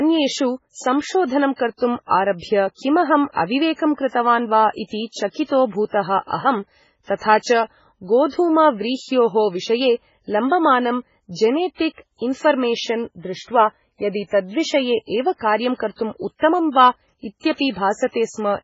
धान्येषु संशोधनं कर्तुं आरभ्य किमहं अविवेकं कृतवान् वा इति चकितो भूतः अहम्। तथा च, गोधूमव्रीह्योः विषये लम्बमानं जेनेटिक् इन्ऴर्मेशन् दृष्ट्वा यदि तद्विषये एव कार्यं कर्तुं उत्तमं वा इत्यपि भासते स्म